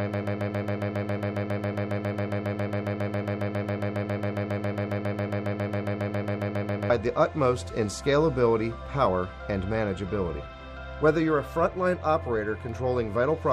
provide the utmost in scalability, power, and manageability. Whether you're a frontline operator controlling vital